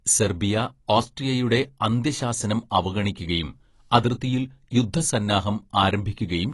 Serbia ഓസ്ട്രിയയുടെ അന്ത്യശാസനം അവഗണിക്കുകയും അതിർത്തിയിൽ യുദ്ധസന്നാഹം ആരംഭിക്കുകയും